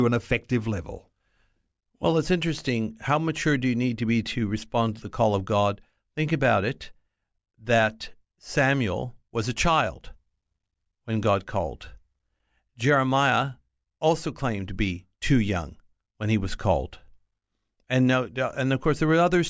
an effective level. Well, it's interesting. How mature do you need to be to respond to the call of God? Think about it that Samuel was a child when God called. Jeremiah also claimed to be too young when he was called. And, no, and of course, there were others